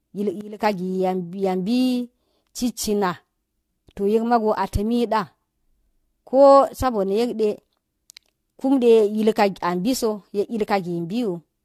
yilkagi yam bi cit cina to yek mago a tami da, ko sobo na̱ yekde kumde a mbi wu